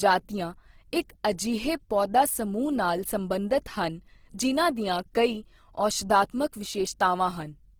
ਪ੍ਰਜਾਤੀਆਂ ਇੱਕ ਅਜਿਹੇ ਪੌਦਾ ਸਮੂਹ ਨਾਲ ਸਬੰਧਤ ਹਨ ਜਿਨ੍ਹਾਂ ਦੀਆਂ ਕਈ ਔਸ਼ਧਾਤਮਕ ਵਿਸ਼ੇਸ਼ਤਾਵਾਂ ਹਨ